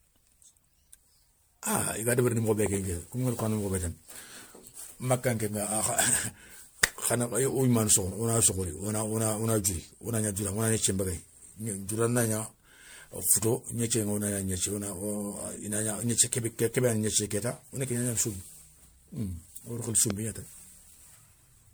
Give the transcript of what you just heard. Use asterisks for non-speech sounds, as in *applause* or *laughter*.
Ah iga dabarini mokhobé kénké komi ngara koŋi anda mokhobé tane maka kéŋa *hesitation* o yima ni sokhono ona sokhori ona diouri ona nia dioura ŋa ona niéthié mbéguéyi dioura na nia fouto niéthié ŋa ona nia niéthié ona niéthié kéba gua nia niéthiéŋa kéta ona ké nianiana sombi *hesitation* ona khili sombi nia tane.